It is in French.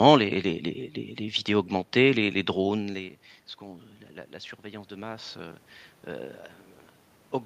les, vidéos augmentées, les, drones, les, ce la, surveillance de masse euh, euh,